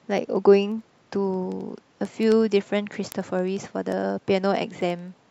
like oh going to a few different Cristoforis for the piano exam